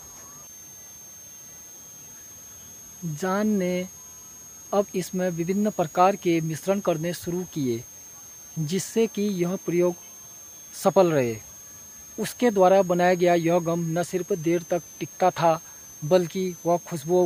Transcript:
जान ने अब इसमें विभिन्न प्रकार के मिश्रण करने शुरू किए जिससे कि यह प्रयोग सफल रहे उसके द्वारा बनाया गया यह गम न सिर्फ देर तक टिकता था बल्कि वह खुशबुओं